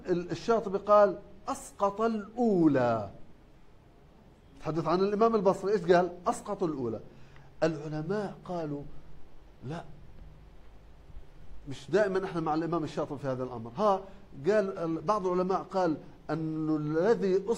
الشاطبي قال أسقط الأولى تحدث عن الإمام البصري إيش قال أسقط الأولى العلماء قالوا لا مش دائما احنا مع الامام الشاطبي في هذا الامر ها قال بعض العلماء قال ان الذي